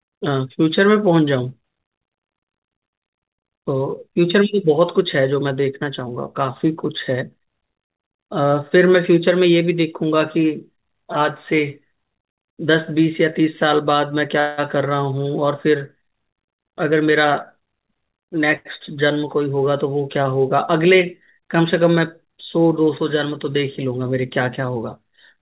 future में पहुंच जाऊं तो फ्यूचर में तो बहुत कुछ है जो मैं देखना चाहूंगा काफी कुछ है अ, फिर मैं फ्यूचर में ये भी देखूंगा कि आज से दस बीस या तीस साल बाद मैं क्या कर रहा हूँ और फिर अगर मेरा नेक्स्ट जन्म कोई होगा तो वो क्या होगा अगले कम से कम मैं सौ दो सौ जन्म तो देख ही लूंगा मेरे क्या क्या होगा